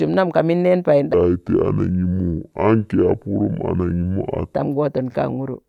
sum nam ka min neen Payinɗai ti anangimu, anki a Parum anangimu atamgu waton kan nkoro